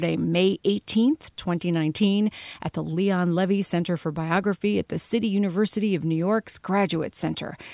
May 18th, 2019, at the Leon Levy Center for Biography at the City University of New York's Graduate Center